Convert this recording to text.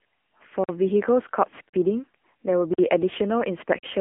for vehicles caught speeding there will be additional inspections